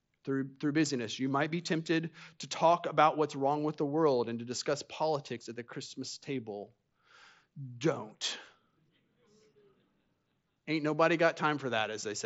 through, through busyness. You might be tempted to talk about what's wrong with the world and to discuss politics at the Christmas table. Don't. Ain't nobody got time for that, as they say,